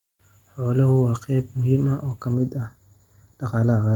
Xooluhu waa qayb muhiim ah oo ka mid ah dhaqaalaha qaranka.